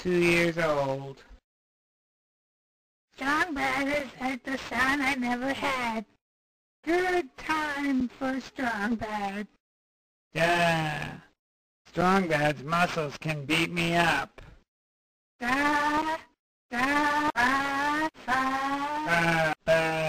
two years old. Strong bad is like the sound I never had. Good time for strong bad. Da. Strong bad's muscles can beat me up.